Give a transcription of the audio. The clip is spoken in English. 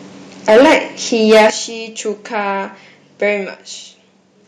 I like Hiyashi Chuka very much